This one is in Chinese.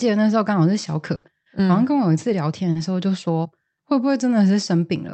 记得那时候刚好是小可，好像跟我有一次聊天的时候就说，会不会真的是生病了？